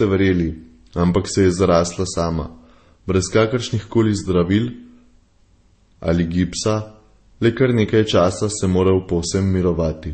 verjeli, ampak se je zarasla sama, brez kakršnih koli zdravil ali gipsa, le kar nekaj časa sem moral povsem mirovati.